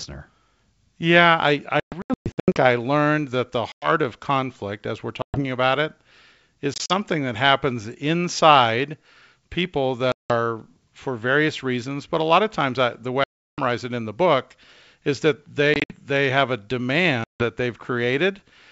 Yeah, I, I really think I learned that the heart of conflict, as we're talking about it, is something that happens inside people that are, for various reasons, but a lot of times I, the way summarize it in the book is that they, they have a demand that they've created –